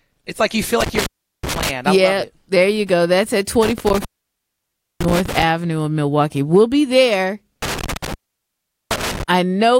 it's like you feel land. I yeah, There you go. That's at Avenue in Milwaukee. We'll be there. I know